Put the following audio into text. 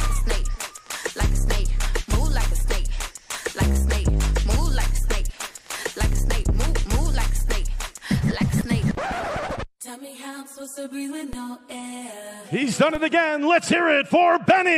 Black Snake. Tell me how I'm supposed to breathe with no air. He's done it again. Let's hear it for Benny